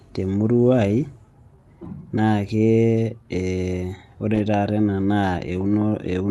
temurua ai naa ke ore taata ena naa